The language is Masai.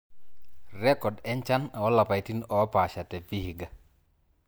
Rrekod enchan oolapaitin oopaasha te Vihiga.